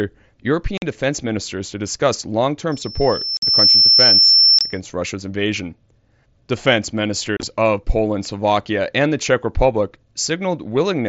European defense ministers to discuss long term support for the country's defense against Russia's invasion. Defense ministers of Poland, Slovakia, and the Czech Republic signaled willingness